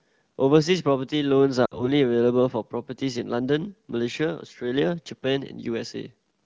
overseas property loans are only available for properties in London Malaysia Australia Japan and U S A